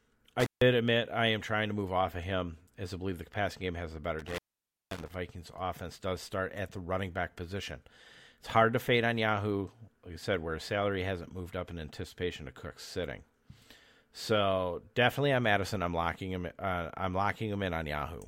I did admit I am trying to move off of him as I believe the passing game has a better Vikings offense does start at the running back position. It's hard to fade on Yahoo, like I said, where salary hasn't moved up in anticipation of Cook sitting. So definitely on Mattison, I'm locking him. Uh, I'm locking him in on Yahoo,